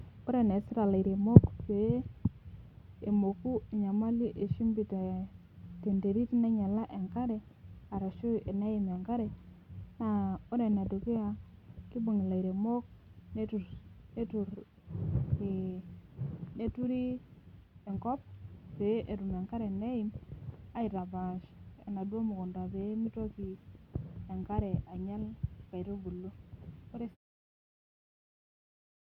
Ore eneesita ilairemok pee emoku enyamali e shumbi te tenterit nainyala enkare arashu eneim enkare naa ore ene dukuya kiibung' ilairemok netur netur ii neturi enkop pee etum enkare eneim aitapaash enaduo mukunda pee mitoki enkare ainyal inkaitubulu. Ore sii enkae, kibung'i